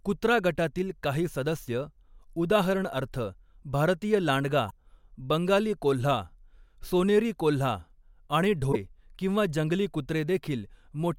कुत्रा गटातील काही सदस्य, उदाहरणार्थ भारतीय लांडगा, बंगाली कोल्हा, सोनेरी कोल्हा आणि ढोले किंवा जंगली कुत्रे देखील मोठ्या